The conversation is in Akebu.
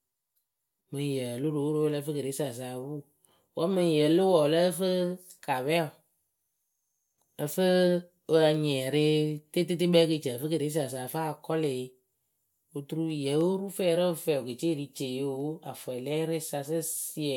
mɨŋ yǝǝ lɨ rooroo ǝ lǝ́ǝ keresa sa o puu wǝ́ mɨŋ yǝ lɨ wǝǝ ǝ lǝ́ǝ fɨ kapɛwǝ ǝ fɨ a nyɩɩrɩ yɨ tɩtɩtɩ kpɛŋ kɨ e ci ǝfǝ keresa sa ǝ fɨ a kɔlɩ yɨ oturu yóo ru fɛɛ rɨŋ fɛɛ wɨ ke ce wɨ ri tieyǝ oo afwɛlɛɛrɩyǝ sa sɩsiɛrɩ